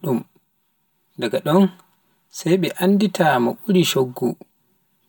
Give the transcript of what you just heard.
goɗɗun daga ɗon ɓe anndi tai mo ɓuri cuggu,